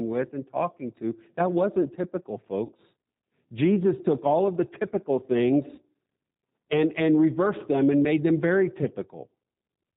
with and talking to. That wasn't typical, folks. Jesus took all of the typical things and, and reversed them and made them very typical.